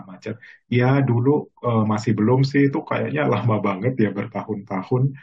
macet. Ya dulu eh, masih belum sih, itu kayaknya lama banget ya bertahun-tahun